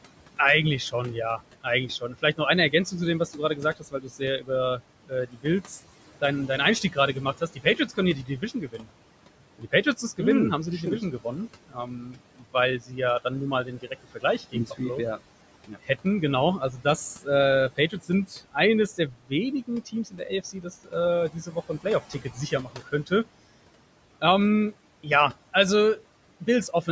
Eigentlich schon, ja. Eigentlich schon. Vielleicht noch eine Ergänzung zu dem, was du gerade gesagt hast, weil du sehr über äh, die Bills deinen dein Einstieg gerade gemacht hast. Die Patriots können hier die Division gewinnen. Wenn die Patriots das gewinnen, mm, haben sie die stimmt. Division gewonnen, ähm, weil sie ja dann nun mal den direkten Vergleich gegen Buffalo ja ja. hätten. Genau, also das äh, Patriots sind eines der wenigen Teams in der AFC, das äh, diese Woche ein Playoff-Ticket sicher machen könnte. Ähm, ja, also Bills Offense.